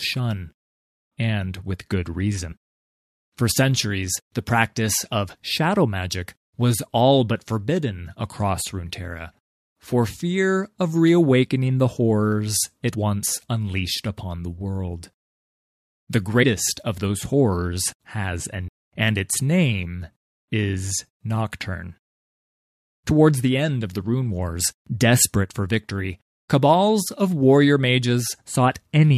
shun, and with good reason. For centuries, the practice of shadow magic was all but forbidden across Runeterra, for fear of reawakening the horrors it once unleashed upon the world. The greatest of those horrors has a and its name is Nocturne. Towards the end of the Rune Wars, desperate for victory, cabals of warrior mages sought any